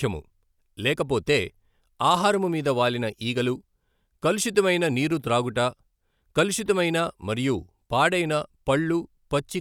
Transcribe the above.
ముఖ్యము లేకపోతే ఆహారము మీద వాలిన ఈగలు కలుషితమయిన నీరు త్రాగుట కలుషితమయిన మరియు పాడయిన పళ్ళు పచ్చి